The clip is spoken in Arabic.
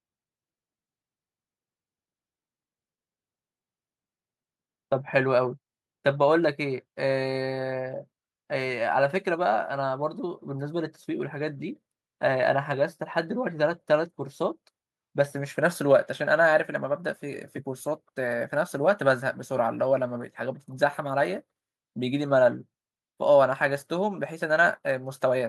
طب حلو قوي طب بقول لك ايه آه... آه... على فكره بقى انا برضو بالنسبه للتسويق والحاجات دي آه... انا حجزت لحد دلوقتي ثلاث ثلاث كورسات بس مش في نفس الوقت عشان انا عارف لما ببدا في في كورسات آه... في نفس الوقت بزهق بسرعه اللي هو لما الحاجات بتتزحم عليا بيجي لي ملل فاه انا حجزتهم بحيث ان انا آه، مستويات